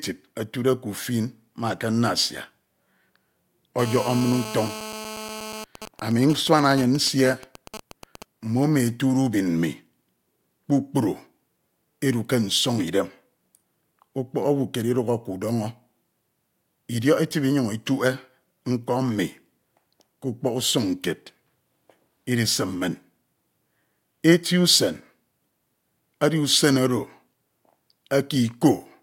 etip etude ke ufin ma ke nnasia ọyọhọ min utoñ. Ami nsuan anyin nsie edu ke nsoñ idem ukpọk ọwu kied idukhọ ke udọño idiọk etip inyuñ ituhe nkọñ mmu ke ikpọk usañ kied idisim min. Eti usan edi usan oro eke iko.